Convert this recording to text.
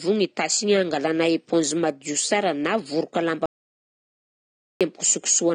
i tasy igny a dia angalana éponge madio sara na voroka lamba ampikosokosohana